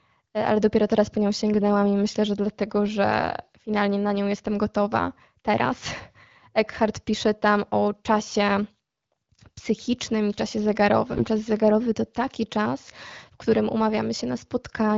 e, ale dopiero teraz po nią sięgnęłam i myślę, że dlatego, że finalnie na nią jestem gotowa teraz Eckhart pisze tam o czasie psychicznym i czasie zegarowym. Czas zegarowy to taki czas, w którym umawiamy się na spotkania,